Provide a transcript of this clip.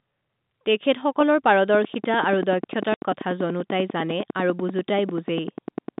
তেখেতসকলৰ পাৰদৰ্শিতা আৰু দক্ষতাৰ কথা জনোতাই জানে আৰু বুজোতাই বুজেই